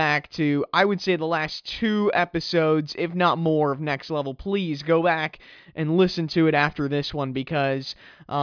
back to, I would say, the last two episodes, if not more, of Next Level, please go back and listen to it after this one because